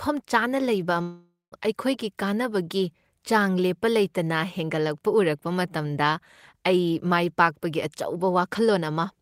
ꯃꯐꯝ ꯆꯥꯅ ꯂꯩꯕ ꯑꯩꯈꯣꯏꯒꯤ ꯀꯥꯟꯅꯕꯒꯤ ꯆꯥꯡ ꯂꯦꯞꯄ ꯂꯩꯇꯅ ꯍꯦꯟꯒꯠꯂꯛꯄ ꯎꯔꯛꯄ ꯃꯇꯝꯗ ꯑꯩ ꯃꯥꯏꯄꯥꯛꯄꯒꯤ ꯑꯆꯧꯕ ꯋꯥꯈꯜꯂꯣꯟ ꯑꯃ